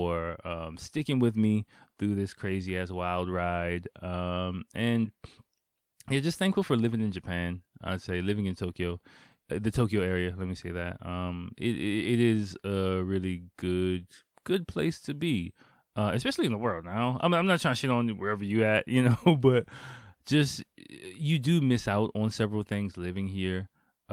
for um, sticking with me through this crazy ass wild ride. Um, and yeah, just thankful for living in Japan. I'd say living in Tokyo, uh, the Tokyo area. Let me say that. Um, it, it, it is a really good good place to be, uh, especially in the world now. I'm, I'm not trying to shit on wherever you at, you know, but just you do miss out on several things living here.